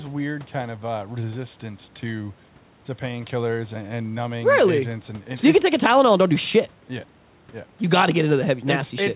weird kind of uh, resistance to to painkillers and, and numbing Really? agents. And, and So you can take a Tylenol and don't do shit. yeah, yeah. You got to get into the heavy nasty it's, shit.